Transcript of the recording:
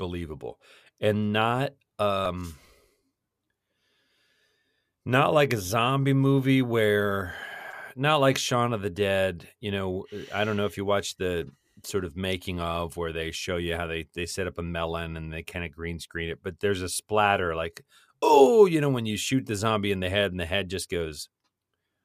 believable and not um, not like a zombie movie where not like Shaun of the Dead. You know, I don't know if you watch the sort of making of where they show you how they they set up a melon and they kind of green screen it, but there's a splatter like oh, you know when you shoot the zombie in the head and the head just goes